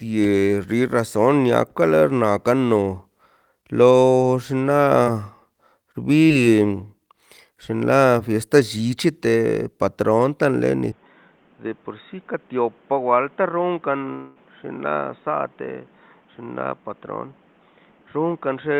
Leidie bi razon niakalrə niakano lo xna bi llxna fiesta shi c̱hete patron tanleni de porsi ka tio pa wal tarron kan shinan sate shina patron xun kanxshen